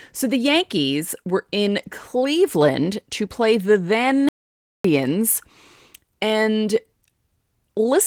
So the Yankees were in Cleveland to play the then Indians, and listen